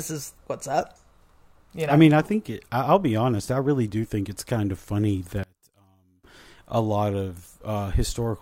this is what's up. You know? I mean, I think it, I'll be honest. I really do think it's kind of funny that um, a lot of uh, historical